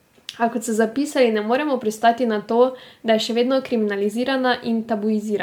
A, kot so zapisali, ne moremo pristati na to, da je še vedno kriminalizirana in tabuizirana.